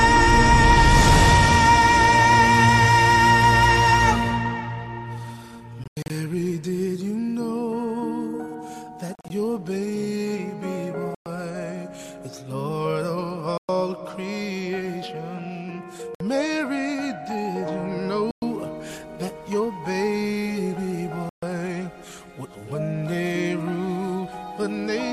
he be mine Lord of all creation. Mary, did you know that your baby boy would one day rule the